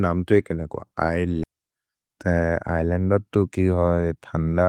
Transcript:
नाम् तो एके नकुअ, ऐलेन्दत् तो कि होइ थन्द